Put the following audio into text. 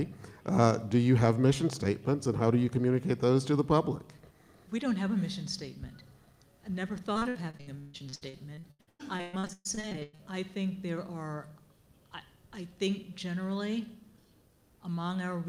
do you have mission statements, and how do you communicate those to the public? We don't have a mission statement. I never thought of having a mission statement. I must say, I think there are, I, I, think generally among our